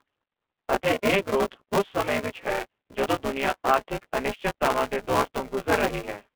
ਅਤੇ ਇਹ ਗ੍ਰੋਥ ਉਸ ਸਮੇਂ ਵਿੱਚ ਹੈ ਜਦੋਂ ਦੁਨੀਆ ਆਰਥਿਕ ਅਨਿਸ਼ਚਿਤਤਾਵਾਂ ਦੇ ਦੌਰ ਤੋਂ ਗੁਜਰ ਰਹੀ ਹੈ।